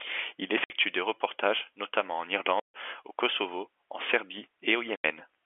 Il effectue des reportages notamment en Irlande, au Kosovo, en Serbie, et au Yémen.